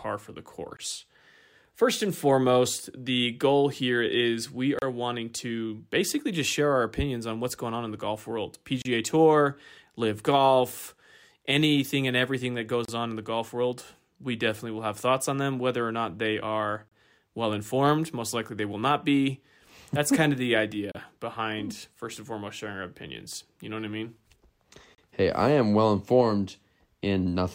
par for the course first and foremost the goal here is we are wanting to basically just share our opinions on what's going on in the golf world pga tour LIV golf anything and everything that goes on in the golf world we definitely will have thoughts on them whether or not they are well informed most likely they will not be that's kind of the idea behind first and foremost sharing our opinions. You know what I mean? Hey, I am well informed in nothing.